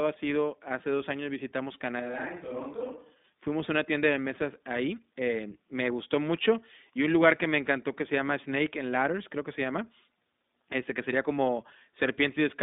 ha sido, hace dos años visitamos Canadá, en Toronto, fuimos a una tienda de mesas ahí, eh, me gustó mucho, y un lugar que me encantó que se llama Snake and Ladders, creo que se llama, este que sería como Serpientes y